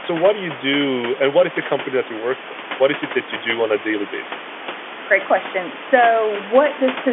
So, what do you do, and what is the company that you work for? What is it that you do on a daily basis? Great question. So, what this